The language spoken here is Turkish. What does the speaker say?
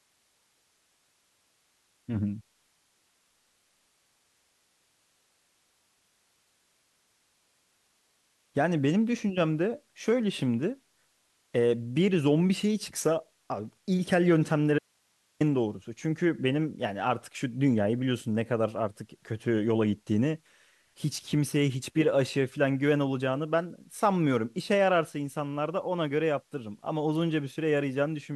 hı hı. Yani benim düşüncem de şöyle şimdi E, bir zombi şeyi çıksa abi, ilkel yöntemlere en doğrusu. Çünkü benim yani artık şu dünyayı biliyorsun ne kadar artık kötü yola gittiğini. Hiç kimseye hiçbir aşı falan güven olacağını ben sanmıyorum. İşe yararsa insanlar da ona göre yaptırırım. Ama uzunca bir süre yarayacağını